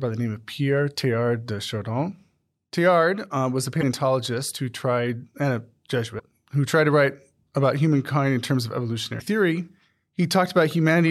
by the name of Pierre Teilhard de Chardin. Teilhard uh, was a paleontologist who tried, and a Jesuit, who tried to write about humankind in terms of evolutionary theory. He talked about humanity